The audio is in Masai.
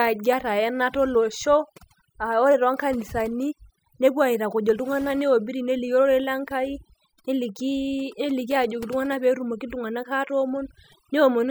naaji ata eyanata olosho, aa ore too nkanisani nepuo aitukuj iltung'ana neobiri neliki ororei le nkai, neliki ajoki peetum iltunganak atoomon, neomonoki